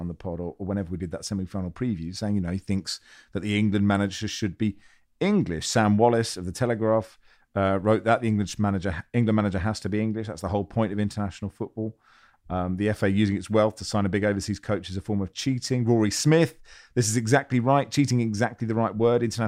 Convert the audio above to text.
on the pod or, or whenever we did that semi final preview, saying, you know, he thinks that the England manager should be English. Sam Wallace of The Telegraph uh, wrote that the English manager, England manager has to be English. That's the whole point of international football. Um, the FA using its wealth to sign a big overseas coach is a form of cheating. Rory Smith, this is exactly right. Cheating, exactly the right word. International